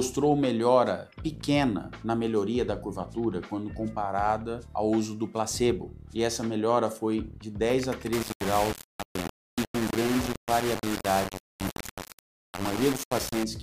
Mostrou melhora pequena na melhoria da curvatura quando comparada ao uso do placebo, e essa melhora foi de 10 a 13 graus apenas e com grande variabilidade entre os pacientes. A maioria dos pacientes que